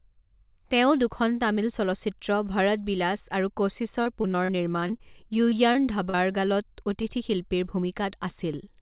তেওঁ দুখন তামিল চলচ্চিত্ৰ, ভৰত বিলাস আৰু কোশিশৰ পুনৰনিৰ্মাণ য়ুয়াৰ্ণধাবাৰ্গালত অতিথি শিল্পীৰ ভূমিকাত আছিল।